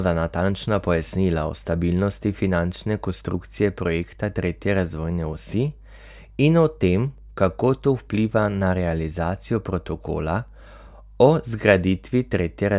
za natančna pojasnila o stabilnosti finančne konstrukcije projekta tretje razvojne osi in o tem, kako to vpliva na realizacijo protokola o zgraditvi tretje